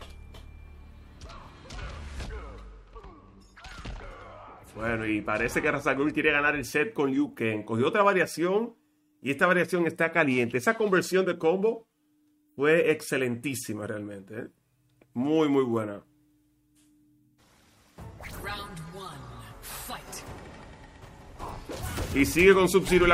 Bueno, y parece que Razagul quiere ganar el set con Liu Kang. Cogió otra variación y esta variación está caliente. Esa conversión de combo fue excelentísima realmente. ¿eh? Muy, muy buena. Y sigue con Sub-Zero el